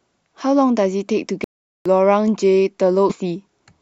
How Long Does IT Take to get Lorong J Telok Taxi